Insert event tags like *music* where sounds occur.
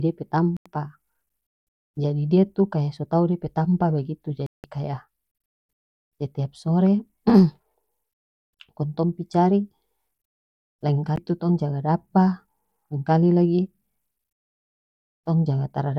dia pe tampa jadi dia tu kaya so tau dia pe tampa bagitu jadi kaya setiap sore *noise* kong tong pi cari laengkali tu tong jaga dapa laengkali lagi tong jaga tara